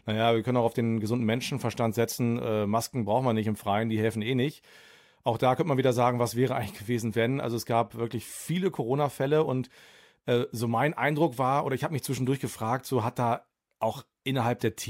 naja, wir können auch auf den gesunden Menschenverstand setzen, äh, Masken brauchen wir nicht im Freien, die helfen eh nicht. Auch da könnte man wieder sagen, was wäre eigentlich gewesen, wenn. Also es gab wirklich viele Corona-Fälle und äh, so mein Eindruck war, oder ich habe mich zwischendurch gefragt, so hat da auch innerhalb der